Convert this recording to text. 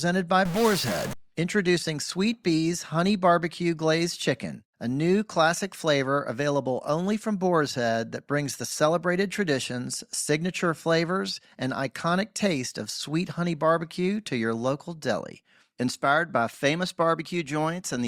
presented by Boar's Head, introducing Sweet Bee's Honey Barbecue Glazed Chicken, a new classic flavor available only from Boar's Head that brings the celebrated traditions, signature flavors, and iconic taste of sweet honey barbecue to your local deli. Inspired by famous barbecue joints and the